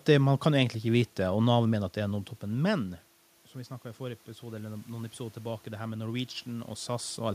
man kan jo egentlig ikke vite, og Nav mener at det er noe toppen. Men som vi snakka i forrige episode, eller noen episoder tilbake, det her med Norwegian og SAS og